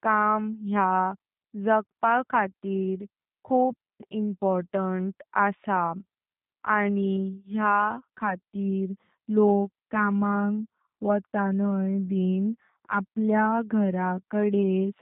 काम या जगपाक खातीर खूब इम्पॉर्टन्ट आसा। आनि या खातीर लोक कामां वचणाइ ब आपल्या घर कडे